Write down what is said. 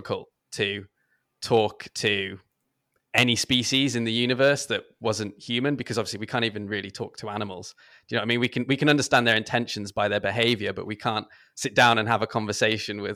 difficult to talk to any species in the universe that wasn't human because obviously we can't even really talk to animals do you know what i mean we can we can understand their intentions by their behavior but we can't sit down and have a conversation with